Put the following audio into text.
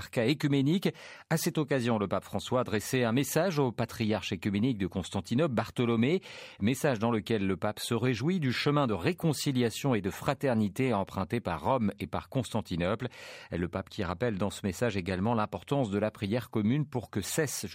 écuménique à cette occasion, le pape François adressait un message au patriarche écuménique de Constantinople, Bartholomée. message dans lequel le pape se réjouit du chemin de réconciliation et de fraternité emprunté par Rome et par Constantinople. Le pape qui rappelle dans ce message également l'importance de la prière commune pour que cesse, je